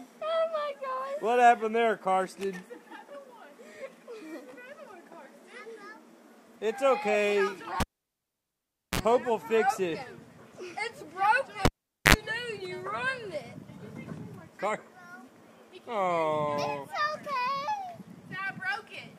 What happened there, Karstyn? It's okay. broken, Hope will fix it. It's broken. you do? You ruined it. Car. Oh. It's okay. I broke it.